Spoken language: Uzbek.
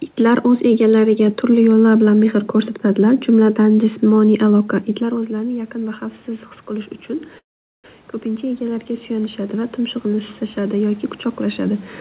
Itlar o'z egalariga turli yo'llar bilan mehr ko'rsatadilar. Jumladan, jismoniy aloqa. Itlar o'zlarini yaqin va xavfsiz his qilishi uchun ko'pincha egalariga suyanishadi va tumshug'ini sisashadi yoki quchoqlashadi. Ayniqsa,